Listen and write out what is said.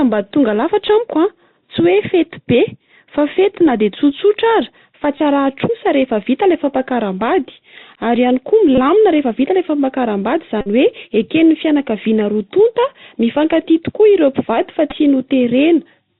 tonga lafatra amiko a, tsy hoe fety be fa fety na dia tsotsotra ary fa ts- arahan-trosa rehefa vita ilay fampakaram-bady. Ary ihany koa milamina rehefa vita ilay fampakaram-bady izany hoe eken'ny fianakavina roa tonta a. Mifankatia tokoa ireo mpivady fa tsy noterana.